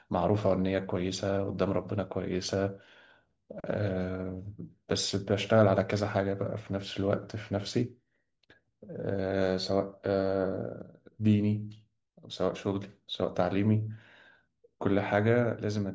معروفة إن هي كويسة قدام ربنا كويسة آه، بس بشتغل على كذا حاجة بقى في نفس الوقت في نفسي آه، سواء آه، ديني أو سواء شغلي سواء تعليمي كل حاجة لازم